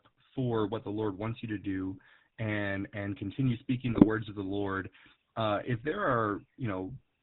for what the Lord wants you to do and and continue speaking the words of the Lord, uh, if there are you know